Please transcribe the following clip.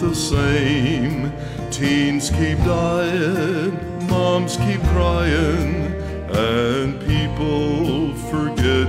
the same. Teens keep dying, moms keep crying, and people forget